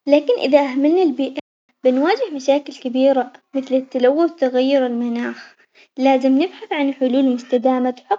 لكن إذا أهملنا البيئة بنواجه مشاكل كبيرة مثل التلوث وتغير المناخ، لازم نسعى لحلول مستدامة تحقق